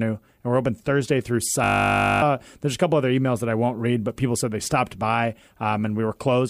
and we're open Thursday through Sunday. saw there's a couple other emails that I won't read, but people said they stopped by um, and we were closed